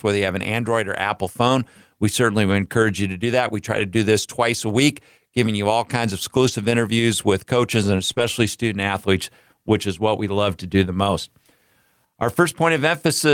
whether you have an Android or Apple phone. We certainly would encourage you to do that. We try to do this twice a week, giving you all kinds of exclusive interviews with coaches and especially student athletes, which is what we love to do the most. Our first point of emphasis